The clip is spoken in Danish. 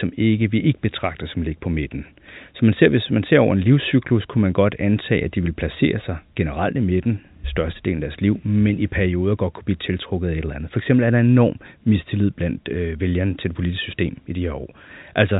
som ikke vi ikke betragter som ligger på midten. Så man ser, hvis man ser over en livscyklus, kunne man godt antage, at de vil placere sig generelt i midten, størstedelen af deres liv, men i perioder godt kunne blive tiltrukket af et eller andet. For eksempel er der enorm mistillid blandt øh, vælgerne til det politiske system i de her år. Altså,